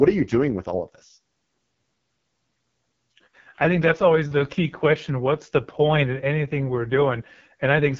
What are you doing with all of this? I think that's always the key question. What's the point in anything we're doing? And I think